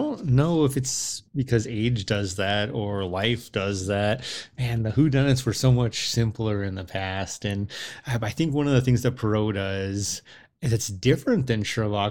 don't know if it's because age does that or life does that. Man, the Who Done It's were so much simpler in the past, and um, I think one of the things that Poirot does that's different than Sherlock,